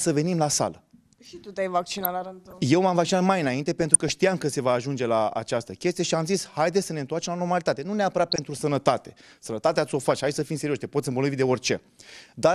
să venim la sală. Și tu te-ai vaccinat la rândul. Eu m-am vaccinat mai înainte pentru că știam că se va ajunge la această chestie și am zis, haide să ne întoarcem la normalitate. Nu neapărat pentru sănătate. Sănătatea ți-o faci, hai să fim serioși, te poți îmbolnăvi de orice. Dar